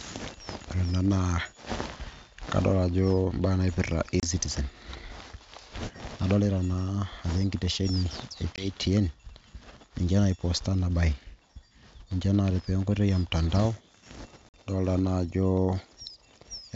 ore ena naa kadol ajo imbaa naipirta e-citizen. Adolita naa ajo enkitesheni e KTN,ninche naiposta enabae. Ninche natipika enkoitoi emtandao, dolta naa ajo